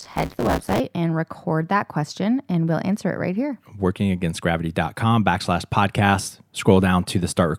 head to the website and record that question, and we'll answer it right here. Workingagainstgravity.com backslash podcast. Scroll down to the start